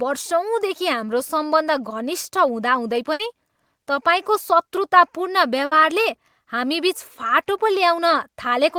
वर्षौँदेखि हाम्रो सम्बन्ध घनिष्ठ हुँदाहुँदै पनि तपाईँको शत्रुतापूर्ण व्यवहारले हामीबिच फाटो पो ल्याउन थालेको